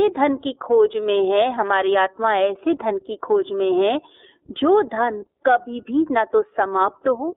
धन की खोज में हैं हमारी आत्मा ऐसे धन की खोज में है जो धन कभी भी न तो समाप्त हो